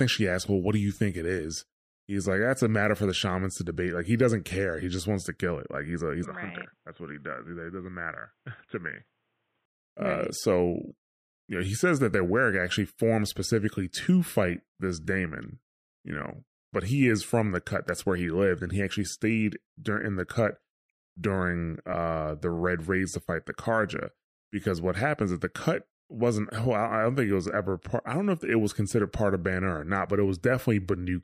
think she asks, well, what do you think it is? he's like that's a matter for the shamans to debate like he doesn't care he just wants to kill it like he's a he's a right. hunter that's what he does like, it doesn't matter to me uh, right. uh, so you know he says that their werg actually formed specifically to fight this daemon you know but he is from the cut that's where he lived and he actually stayed during in the cut during uh the red raids to fight the Carja because what happens is the cut wasn't well, I don't think it was ever part I don't know if it was considered part of Ban-Ur or not, but it was definitely Banuk